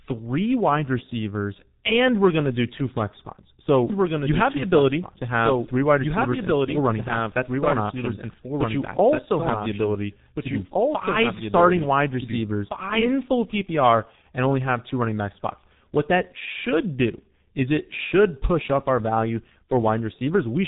three wide receivers and we're going to do two flex spots. So you have the ability to have three wide receivers and four running backs. That's still an option. But you also have the ability to do five starting wide receivers in full PPR and only have two running back spots. What that should do is it should push up our value for wide receivers. We